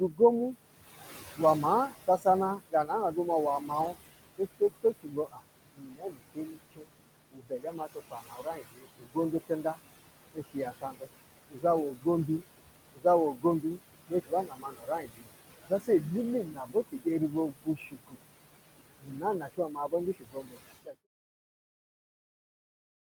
gomu uwɛ maa sasana ganana nga dumula uwɛ miauɧ tɛ shɛ to cingo aɧ ni yi nɛɛɛ nɛ teni cɛɧ ibɛ izhɛ natu pana uraiɧ biye. Ugondu tinƌa i shɛ iyi atacudu, uzuwa gonƌu, zawa gonƌu be erishi ba nama nu raiɧ biye. Zasa iyi lele na butu eri bogushigo zawa gendu inɛɛnɛ oshɛ wɛ maa bunjɛ shɛ gondu-o. Ibɛ shɛ wɛ ma uruna shɛ shɛ yanama-o.